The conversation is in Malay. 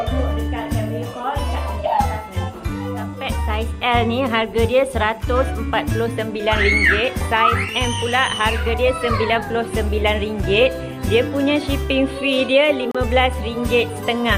untuk dekat family call dekat tingkat atas ni size L ni harga dia RM149 Size M pula harga dia RM99 Dia punya shipping fee dia RM15 setengah